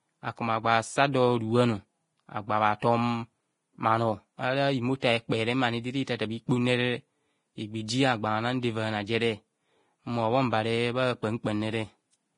akuma gba bhasa do ruhan agba bha tom bhano ara imoto a'kperem mani jiri tatabha ikpone igbijia agba bha nan jo evana jere mhumo bho mbare bha kpam kpam ne.